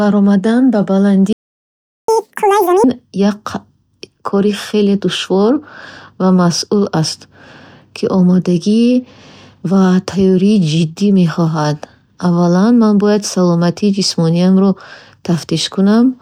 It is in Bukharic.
Баромадан ба баландии қуллаи Замин як кори хеле душвор ва масъул аст, ки омодагӣ ва тайёрии ҷиддӣ мехоҳад. Аввалан, ман бояд саломатии ҷисмониамро тафтиш кунам